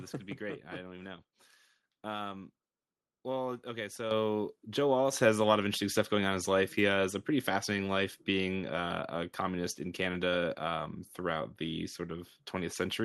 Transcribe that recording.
this could be great. I don't even know. Um, well, okay, so Joe Wallace has a lot of interesting stuff going on in his life. He has a pretty fascinating life being uh, a communist in Canada um, throughout the sort of 20th century,